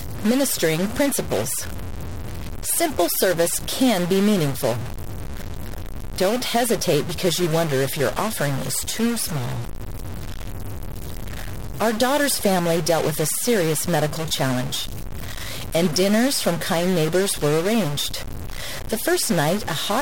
Ministering Principles Simple service can be meaningful. Don't hesitate because you wonder if your offering is too small. Our daughter's family dealt with a serious medical challenge, and dinners from kind neighbors were arranged. The first night, a hot